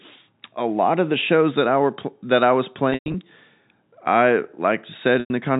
a lot of the shows that I were pl- that I was playing I like said the